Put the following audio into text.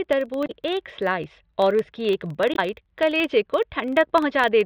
तरबूज एक स्लाइस और उसकी एक बड़ी बाइट कलेजे को ठंडक पहुँचा